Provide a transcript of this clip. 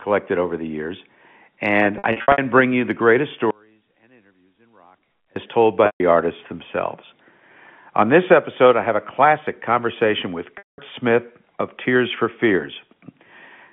collected over the years, and I try and bring you the greatest stories as told by the artists themselves. On this episode, I have a classic conversation with Curt Smith of Tears for Fears.